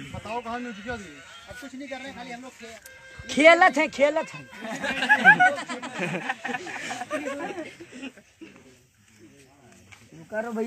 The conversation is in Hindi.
बताओ कहां अब कुछ नहीं कर रहे खाली हम लोग खेलत हैं खेलत हैं करो भैया